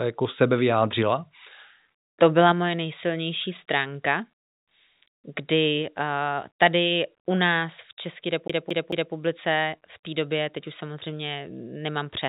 jako sebevyjádřila? To byla moje nejsilnější stránka, kdy uh, tady u nás v České republice v té době, teď už samozřejmě nemám